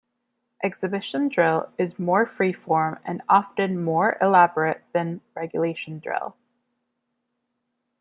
Exhibition Drill is more free form and often more elaborate then Regulation Drill.